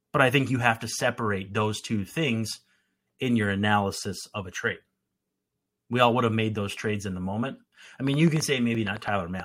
But I think you have to separate those two things in your analysis of a trade. We all would have made those trades in the moment. I mean, you can say maybe not Tyler